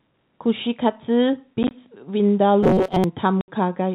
Kushikatsu Beef Vindaloo and Tom Kha Gai